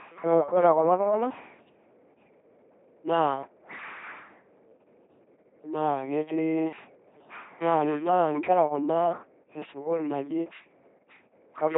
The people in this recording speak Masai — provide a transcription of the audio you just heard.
Ore kulo tung'anak, naa naa ketii naa inkera kuna esukuul naji